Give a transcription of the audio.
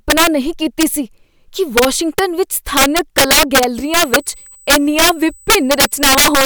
ਕਲਪਨਾ ਨਹੀਂ ਕੀਤੀ ਸੀ ਕੀ ਵਾਸ਼ਿੰਗਟਨ ਵਿੱਚ ਸਥਾਨਕ ਕਲਾ ਗੈਲਰੀਆਂ ਵਿੱਚ ਇੰਨੀਆਂ ਵਿਭਿੰਨ ਰਚਨਾਵਾਂ